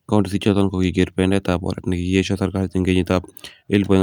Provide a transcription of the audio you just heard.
Counties ichoton kokiger bendaet tab oret nekikiyesho serkalit 2015